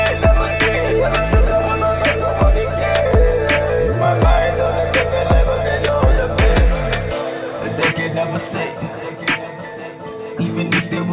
Even if they